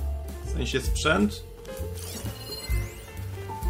W sensie sprzęt?